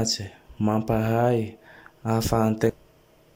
mampahay. Ahafahategna